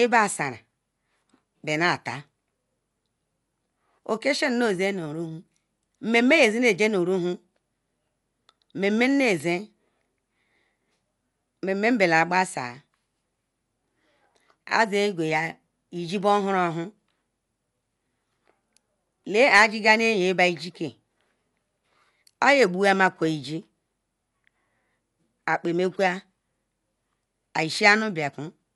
esanrahi banatal occasuon nazen nu rowon mmemen nazenuruhon mmemen bela akbasa aze kweya iji bohon orohon la ajigal na yin iji ke iya gbunwaku iji akpamo kwo i ishi nu bekun